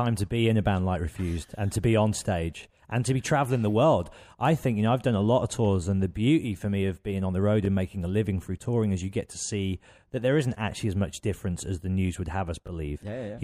time to be in a band like Refused and to be on stage and to be traveling the world. I think, you know, I've done a lot of tours, and the beauty for me of being on the road and making a living through touring is you get to see that there isn't actually as much difference as the news would have us believe. Yeah, yeah,